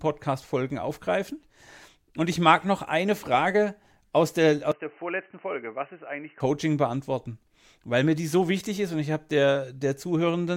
Podcast-Folgen aufgreifen. Und ich mag noch eine Frage aus der, aus der vorletzten Folge. Was ist eigentlich Coaching beantworten? weil mir die so wichtig ist und ich habe der, der Zuhörenden